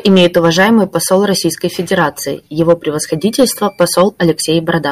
имеет уважаемый посол Российской Федерации — Его Превосходительство посол Алексей Бородавкин.